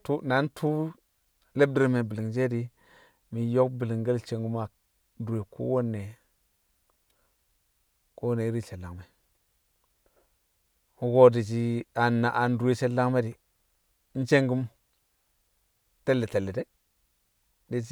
tu̱u̱ na ntṵṵ lebdi̱r re̱ me̱ bi̱li̱ng she̱ di̱, mi̱ nyo̱k bi̱li̱ngke̱l sangkṵm adure kowanne, kowanne irin she̱l- dangme̱. Wṵko̱ di̱shi̱ an na a ndure she̱l--dangmẹ di̱, nsangkum te̱lli̱ te̱lli̱ de̱ di̱shi̱